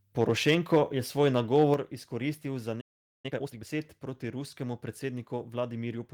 Porošenko je svoj nagovor izkoristil za nekaj ostrih besed proti ruskemu predsedniku Vladimirju